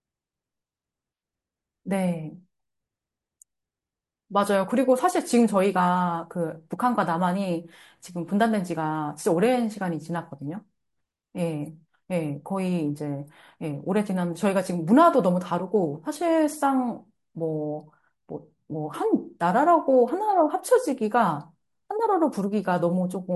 네. 맞아요. 그리고 사실 지금 저희가 그 북한과 남한이 지금 분단된 지가 진짜 오랜 시간이 지났거든요. 예, 예, 거의 이제, 예, 오래 지난, 저희가 지금 문화도 너무 다르고, 사실상 뭐, 뭐, 뭐, 한 나라라고, 하나로 합쳐지기가, 한 나라로 부르기가 너무